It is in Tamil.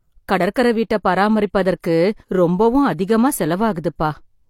கடற்கர வீட்ட பராமரிப்பதற்கு ரொம்பவும் அதிகமாக செலவு ஆகுதுப்பா.